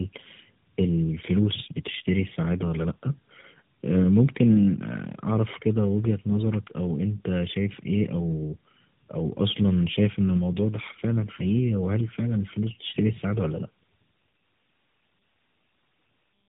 الفلوس بتشتري السعادة ولا لأ آه، ممكن آه، أعرف كده وجهة نظرك أو أنت شايف إيه أو أو أصلا شايف إن الموضوع ده فعلا حقيقي وهل فعلا الفلوس بتشتري السعادة ولا لأ؟